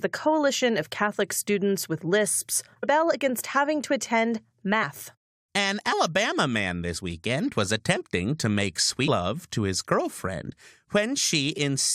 the coalition of Catholic students with lisps rebel against having to attend math. An Alabama man this weekend was attempting to make sweet love to his girlfriend when she